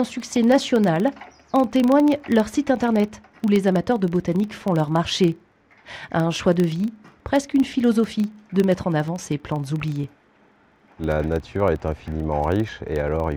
succès national en témoignent leur site internet où les amateurs de botanique font leur marché. Un choix de vie, presque une philosophie de mettre en avant ces plantes oubliées. La nature est infiniment riche et alors il